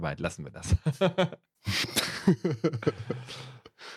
weit. Lassen wir das.